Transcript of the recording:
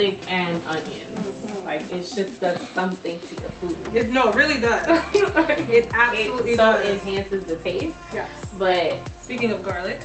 and onions. Mm -hmm. Like it just does something to your food. It, no, it really does. it absolutely it so does. enhances the taste. Yes. But speaking of garlic,